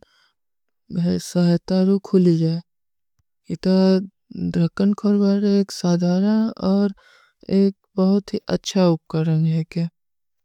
ଢଖକନ ସହତା ରୋ ଖୁଲୀ ଜାଏ। ଇତା ଢଖକନ କୋରବାର ଏକ ସାଧାରା ଔର ଏକ ବହୁତ ହୀ ଅଚ୍ଛା ଉପକରଣ ହୈ କେ।